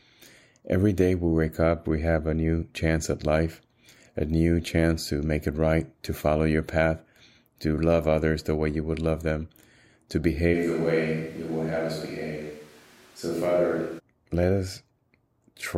Every day we wake up, we have a new chance at life, a new chance to make it right, to follow your path, to love others the way you would love them, to behave the way you will have us behave. So, Father, let us